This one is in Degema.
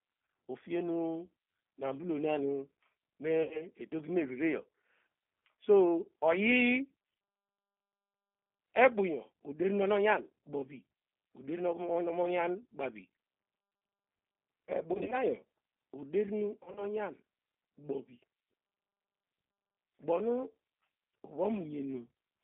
ofien nabulonanu edogi me rereyo so oyi ebuyo oderin onuonyan bovi oderin omo noyan bavi ebumnanyo odeirin onu onyan bovi ubo nu uvo mu nyer nu